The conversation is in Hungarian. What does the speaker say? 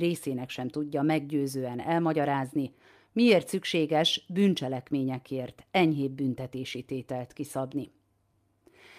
részének sem tudja meggyőzően elmagyarázni, miért szükséges bűncselekményekért enyhébb büntetési tételt kiszabni.